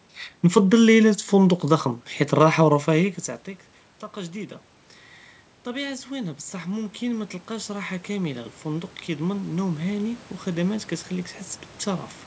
נקדל לילה בפונדק ד'חם, חית אלרהה ואלרפאהיה תעטיכ טאקה ג'דידה, טבעה זוינה ולקין מומכן מתלקאש רהה כאמלה, אלפונדק קידמנ נום חאני ו ח'דמאט קתחליק תחס בטרף